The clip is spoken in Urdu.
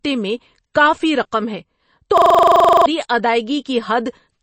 میں کافی رقم ہے تو میری ادائیگی کی حد